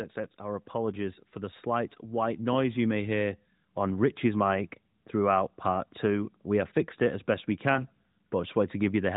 accept our apologies for the slight white noise you may hear on Richie's mic throughout part two. We have fixed it as best we can, but just wanted to give you the